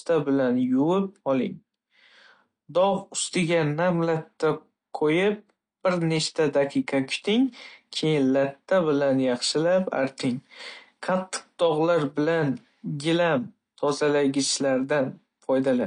bilan yuvib oling. Dog' ustiga nam latta qo'yib bir necha daqiqa kuting, keyin latta bilan yaxshilab arting. Qattiq dog'lar bilan gilam tozalagichlardan foydalaning.